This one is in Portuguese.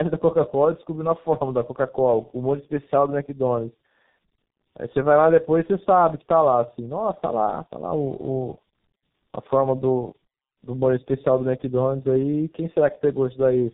da Coca-Cola, e descobrindo a fórmula da Coca-Cola, o molho especial do McDonald's. Aí você vai lá depois, você sabe que tá lá, assim, nossa, tá lá, tá lá o, a forma do, do molho especial do McDonald's aí. Quem será que pegou isso daí?